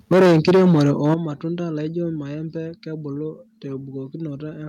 Ore enkiremore oo matuda laijo maembe kebulu tebukokinoto